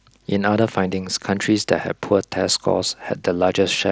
in other findings countries that had poor test scores had the largest share